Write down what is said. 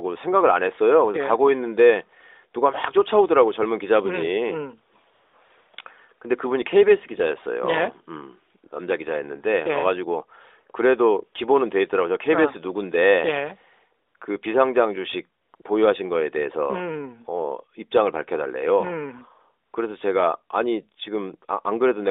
생각을 안 했어요. 그래서 예. 가고 있는데 누가 막 쫓아오더라고 젊은 기자분이. 음, 음. 근데 그분이 KBS 기자였어요. 예. 음, 남자 기자였는데 예. 와가지고 그래도 기본은 돼 있더라고요. 저 KBS 어. 아. 누군데 예. 그 비상장 주식 보유하신 거에 대해서 음. 어, 입장을 밝혀달래요. 음. 그래서 제가 아니 지금 아, 안 그래도 내가